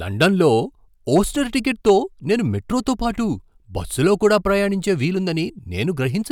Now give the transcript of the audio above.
లండన్లో ఓస్టెర్ టికెట్తో నేను మెట్రోతో పాటు బస్సులో కూడా ప్రయాణించే వీలుందని నేను గ్రహించలేదు.